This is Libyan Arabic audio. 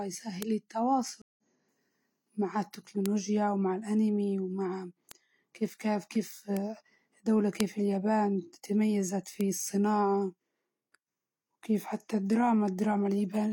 تسهل علي نتواصل مع التكنولوجيا، والإنمي، والمانجا